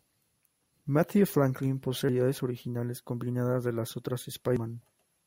Mattie Franklin posee habilidades originales combinadas de las otras Spider-Woman.